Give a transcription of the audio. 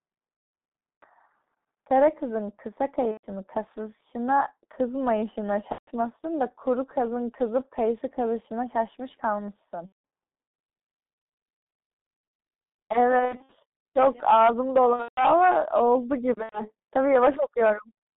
Kara kızın kısa kayışını kasışına kızmayışına şaşmasın da kuru kazın kızıp kayısı kazışına şaşmış kalmışsın. Evet, çok ağzım dolandı ama oldu gibi. Tabii yavaş okuyorum.